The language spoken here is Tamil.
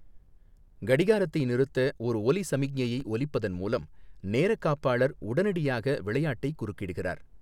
கடிகாரத்தை நிறுத்த ஒரு ஒலி சமிக்ஞையை ஒலிப்பதன் மூலம் நேரக்காப்பாளர் உடனடியாக விளையாட்டை குறுக்கிடுகிறார்.